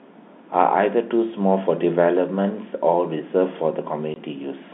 are either too small for developments or reserved for the community use